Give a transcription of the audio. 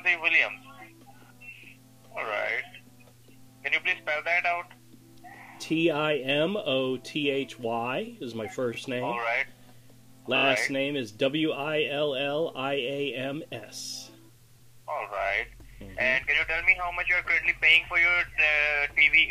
Williams. Alright. Can you please spell that out? T I M O T H Y is my first name. Alright. Last right. name is W I L L I A M S. Alright. Mm -hmm. And can you tell me how much you are currently paying for your uh, TV,